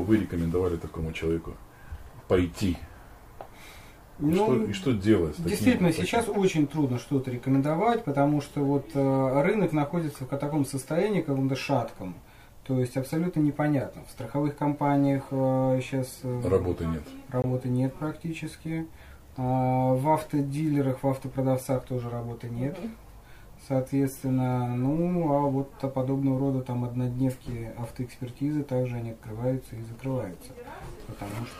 вы рекомендовали такому человеку пойти? И, ну, что, и что делать? Действительно, таким, сейчас очень трудно что-то рекомендовать, потому что вот э, рынок находится в таком состоянии, каком-то шатком. То есть абсолютно непонятно. В страховых компаниях э, сейчас... Э, работы нет. Работы нет практически. Э, в автодилерах, в автопродавцах тоже работы нет. Соответственно, ну, а вот подобного рода там однодневки автоэкспертизы, также они открываются и закрываются. Потому что